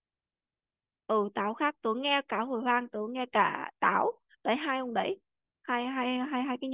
ừ táo khác tớ nghe cá hồi hoang tớ nghe cả táo đấy hai ông đấy hai hai hai hai cái